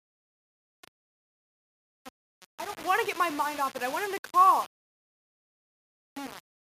Well, I think we should do something to try and get your mind off I don't want to get my mind off it. I want him to call. Lauren.